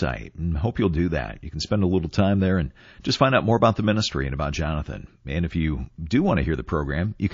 and hope you'll do that. You can spend a little time there and just find out more about the ministry and about Jonathan. And if you do want to hear the program, you can